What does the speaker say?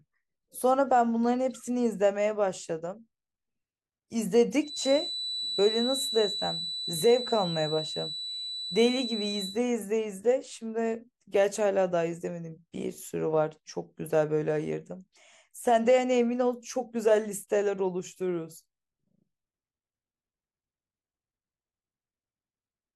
Sonra ben bunların hepsini izlemeye başladım. izledikçe böyle nasıl desem zevk almaya başladım. Deli gibi izle izle izle. Şimdi gerçi hala daha izlemedim. Bir sürü var. Çok güzel böyle ayırdım. Sen de yani emin ol çok güzel listeler oluştururuz.